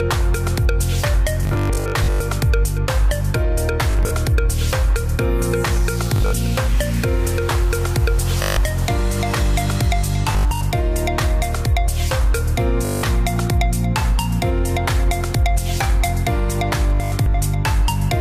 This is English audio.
Thank